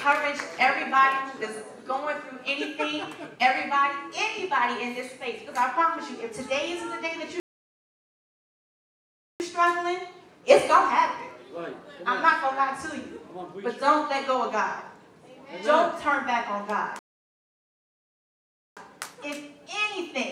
encourage everybody who is going through anything, everybody, anybody in this space. Because I promise you, if today isn't the day that you're struggling, it's going to happen. I'm not going to lie to you. But don't let go of God. Don't turn back on God anything,